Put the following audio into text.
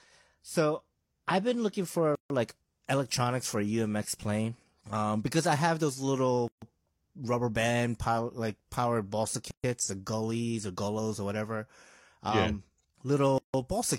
So I've been looking for like electronics for a UMX plane um, because I have those little rubber band power like powered balsa kits, the gullies or gullos or whatever, um, yeah. little balsa